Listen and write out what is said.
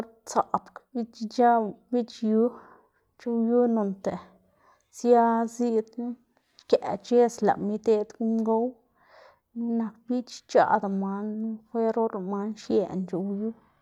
or tsaꞌbga biꞌch ic̲h̲aꞌ biꞌch yu c̲h̲ow yu noꞌnda sia ziꞌdna xkëꞌ c̲h̲edz lëꞌma ideꞌd guꞌn gow. Nak biꞌch xc̲h̲aꞌda man knu fwer or lëꞌ man xiena c̲h̲ow yu.